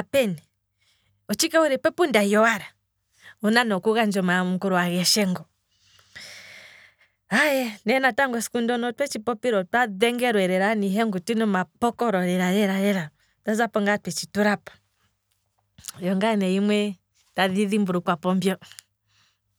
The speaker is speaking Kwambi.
peni, otshike wuli pepunda lyowala, owuna nee okugandja omayamukulo ageshe ngo, aye. ndele esiku ndoka otwetshi popile, otwa dhengelwe lela nomapokolo ndele niihenguti lela lela. otwa zapo ngaa twetshi tulapo, oyo ngaa ne yimwe tandi dhimbulukwapo mbyo.